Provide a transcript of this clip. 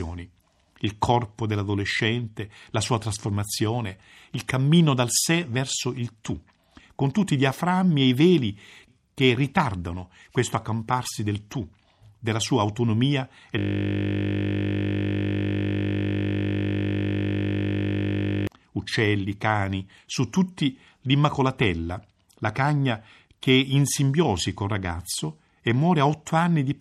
Il corpo dell'adolescente, la sua trasformazione, il cammino dal sé verso il tu con tutti i diaframmi e i veli che ritardano questo accamparsi del tu, della sua autonomia e uccelli, cani, su tutti l'immacolatella, la cagna che è in simbiosi col ragazzo e muore a otto anni di